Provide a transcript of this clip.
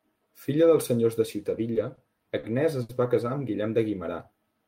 Filla dels senyors de Ciutadilla, Agnès es va casar amb Guillem de Guimerà.